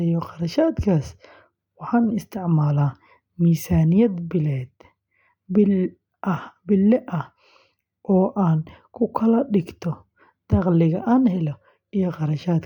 kharashaadkaas, waxaan isticmaalaa miisaaniyad bille ah oo aan ku kala dhigto dakhliga aan helo iyo kharashaadka